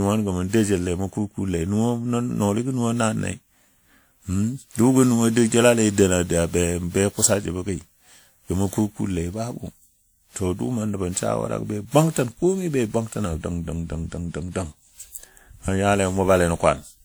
nyuwan gɔ mo dou jəlle mun kuu kuule nuwo nɔɔligɔ nuwo naanle m dʊʊgɔ nuwo dou jəlale n be kusa jəbɔgi gə mɔ kuu kuule babu. To dʊʊmɔ nə shawaragɔ be bɔ bwangtən komi be bwangtən dəng dəng dəng dəng ka yale yan mubale nən kwan,